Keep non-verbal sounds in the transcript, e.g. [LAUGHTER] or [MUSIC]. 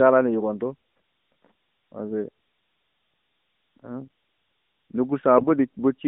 gala ni yugondú, maziin, [HESITATION] nû gûrso-ã budi bui